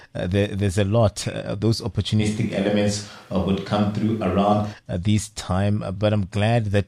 uh, there's a lot, uh, those opportunistic elements uh, would come through around uh, this time. Uh, but I'm glad that,